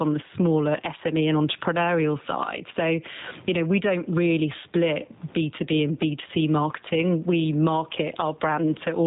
on the smaller SME and entrepreneurial side. So, you know, we don't really split B two B and B two C marketing. We market our brand to all